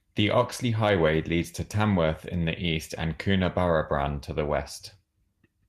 The Oxley Highway leads to Tamworth in the east and Coonabarabran to the west.